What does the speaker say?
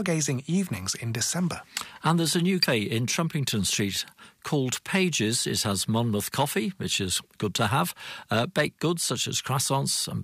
evenings in December. And there's a new cafe in Trumpington Street called Pages. It has Monmouth coffee, which is good to have, uh, baked goods such as croissants and